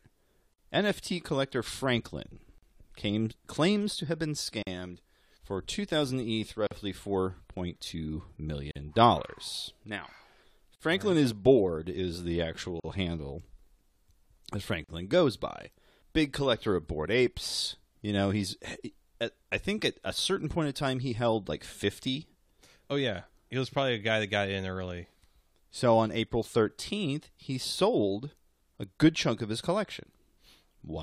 NFT collector Franklin came, claims to have been scammed for 2,000 ETH, roughly $4.2 million. Now, Franklin is bored, is the actual handle that Franklin goes by. Big collector of bored apes. You know, he's, eh, I think at a certain point in time, he held like 50. Oh, yeah. He was probably a guy that got in early. So on April 13th, he sold a good chunk of his collection. Why